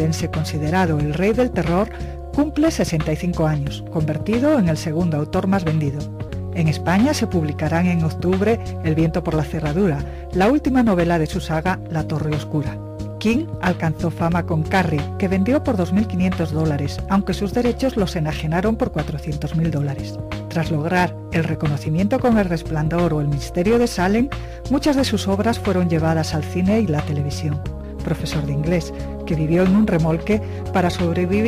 considerado el rey del terror, cumple 65 años, convertido en el segundo autor más vendido. En España se publicarán en octubre El viento por la cerradura, la última novela de su saga La Torre Oscura. King alcanzó fama con Carrie, que vendió por 2.500 dólares, aunque sus derechos los enajenaron por 400.000 dólares. Tras lograr el reconocimiento con El Resplandor o El Misterio de Salem, muchas de sus obras fueron llevadas al cine y la televisión profesor de inglés, que vivió en un remolque para sobrevivir,